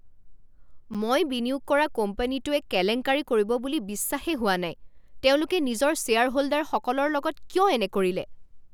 মই বিনিয়োগ কৰা কোম্পানীটোৱে কেলেংকাৰী কৰিব বুলি বিশ্বাসেই হোৱা নাই। তেওঁলোকে নিজৰ শ্বেয়াৰহোল্ডাৰসকলৰ লগত কিয় এনে কৰিলে?